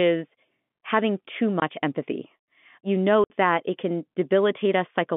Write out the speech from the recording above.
is having too much empathy. You note that it can debilitate us